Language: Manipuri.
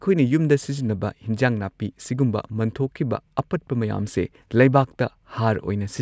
ꯑꯩꯈꯣꯢꯅ ꯌꯨꯝꯗ ꯁꯤꯖꯤꯟꯅꯕ ꯍꯤꯟꯖꯥꯡ ꯅꯥꯄꯤ ꯁꯤꯒꯨꯝꯕ ꯃꯟꯊꯣꯛꯈꯤꯕ ꯑꯄꯠꯄ ꯃꯌꯥꯝꯁꯦ ꯂꯩꯕꯥꯛꯇ ꯍꯥꯔ ꯑꯣꯏꯅ